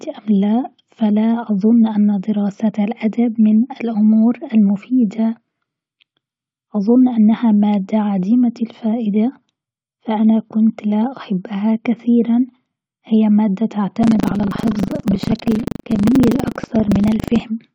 أم لا، فلا أظن إن دراسة الأدب من الأمور المفيدة، أظن أنها مادة عديمة الفائدة فأنا كنت لا أحبها كثيرا هي مادة تعتمد على الحفظ بشكل كبير أكثر من الفهم.